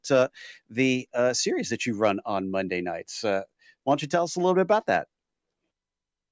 uh, the uh, series that you run on Monday nights. Uh, why don't you tell us a little bit about that?